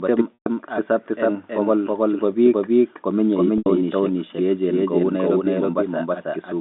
tiptem ak tisab eng bokol chebo biik kominyei townnishek che echeen kou Nairobi ,Mombasa ak Kisumu